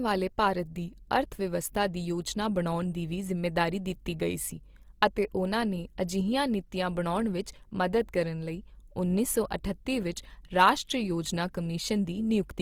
ਵਾਲੇ ਭਾਰਤ ਦੀ ਅਰਥਵਿਵਸਥਾ ਦੀ ਯੋਜਨਾ ਬਣਾਉਣ ਦੀ ਜ਼ਿੰਮੇਵਾਰੀ ਵੀ ਦਿੱਤੀ ਗਈ ਸੀ ਅਤੇ ਉਨ੍ਹਾਂ ਨੇ ਅਜਿਹੀਆਂ ਨੀਤੀਆਂ ਬਣਾਉਣ ਵਿੱਚ ਮਦਦ ਕਰਨ ਲਈ ਉੱਨੀ ਸੌ ਅਠੱਤੀ ਵਿੱਚ ਰਾਸ਼ਟਰੀ ਯੋਜਨਾ ਕਮਿਸ਼ਨ ਦੀ ਨਿਯੁਕਤੀ